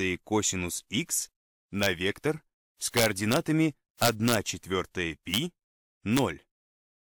косинус x на вектор с координатами 1 четвертая π, 0,